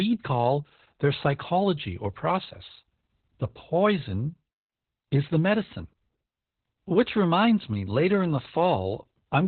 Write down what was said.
we'd call their psychology or process. The poison is the medicine. Which reminds me, later in the fall, I'm